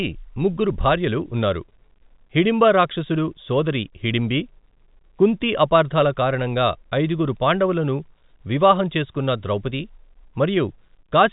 ముగ్గురు భార్యలు ఉన్నారు, హిడింబా రాక్షసడు సోదరి హిడింబి, కుంతి అపార్థాల కారణంగా ఐదుగురు పాండవులను వివాహం చేసుకున్న ద్రౌపది మరియు కాశీ